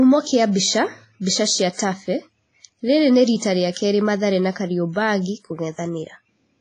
humo kia mbica, mbica cia Tafe. Rĩ rĩ nĩ rita rĩ a kerĩ Mathare na Kariombangi kũng'ethanĩ ra.